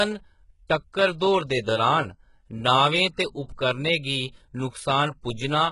टक्कर दौड़ दे दौरान नावें ते उपकरणें गी नुकसान पुज्जना